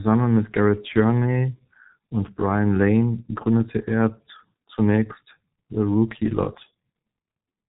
Zusammen mit Garrett Tierney und Brian Lane gründete er zunächst The Rookie Lot.